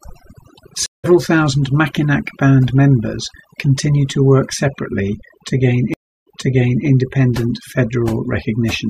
Several thousand Mackinac Band members continue to work separately to gain independent federal recognition.